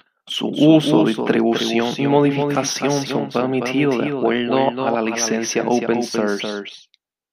Su uso, distribución y modificación son permitidos de acuerdo a la Licencia Open Source.